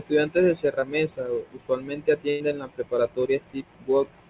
estudiantes de Serra Mesa usualmente atienden la preparatoria Stephen Watts